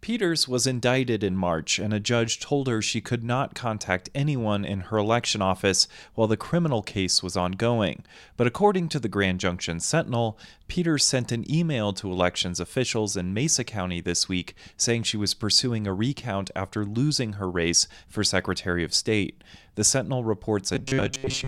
Peters was indicted in March, and a judge told her she could not contact anyone in her election office while the criminal case was ongoing. But according to the Grand Junction Sentinel, Peters sent an email to elections officials in Mesa County this week saying she was pursuing a recount after losing her race for Secretary of State. The Sentinel reports a judge issued